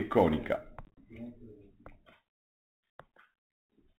conica.